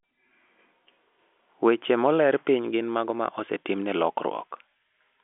Weche moler piny gin mago ma osetimne lokruok.